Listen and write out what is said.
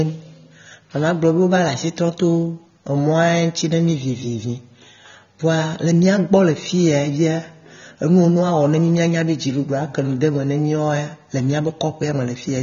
mì, voa magblɔ be wova le asi trɔm to emɔa ya ŋti ne mì vivivi, vɔa le mìɔ mìa gbɔ le fiya ya via, enuwo ne wo awɔ ne mì ye mìa nya be dziɖuɖua ke ne deme ne mìɔ wo ya le mìabe kɔƒeame le fiya